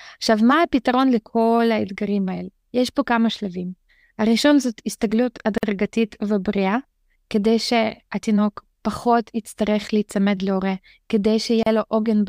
עכשיו, מה הפתרון לכל האתגרים האלה? יש פה כמה שלבים. הראשון זאת הסתגלות הדרגתית ובריאה, כדי שהתינוק פחות יצטרך להיצמד להורה, כדי שיהיה לו עוגן